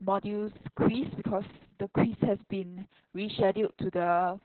modules quiz because the quiz has been rescheduled to the